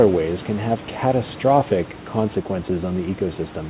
waterways can have catastrophic consequences on the ecosystem.